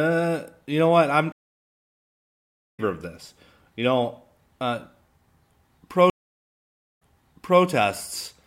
uh, you know what? I'm of this. You know, uh, protests